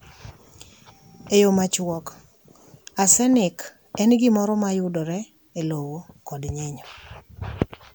E yo machuok: Arsenic en gimoro ma yudore e lowo kod nyinyo.